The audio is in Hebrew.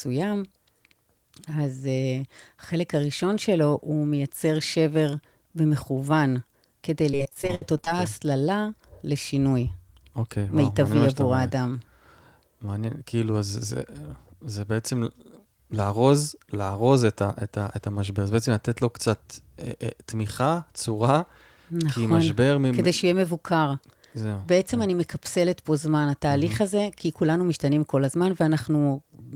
מסוים, אז אה, החלק הראשון שלו, הוא מייצר שבר במכוון, כדי לייצר אה, את אותה כן. הסללה לשינוי. אוקיי. מיטבי עבור האדם. מעניין, כאילו, אז זה, זה בעצם לארוז, לארוז את, ה, את, ה, את המשבר. זה בעצם לתת לו קצת א, אה, א, תמיכה, צורה, נכון, כי משבר... נכון, כדי שיהיה מבוקר. זהו. בעצם זה. כן. אני מקפסלת פה זמן, התהליך mm-hmm. הזה, כי כולנו משתנים כל הזמן, ואנחנו